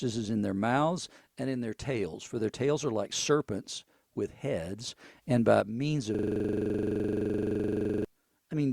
is in their mouths and in their tails, for their tails are like serpents with heads, and by means of I mean,